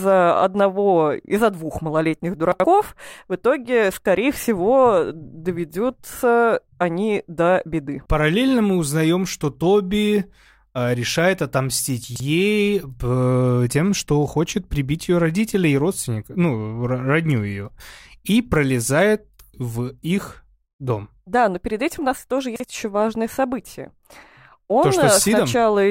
из-за одного одного, из-за двух малолетних дураков в итоге, скорее всего, доведутся они до беды. Параллельно мы узнаем, что Тоби а, решает отомстить ей э, тем, что хочет прибить ее родителей и родственников, ну, родню ее, и пролезает в их дом. Да, но перед этим у нас тоже есть еще важное событие. Он То, что э, сначала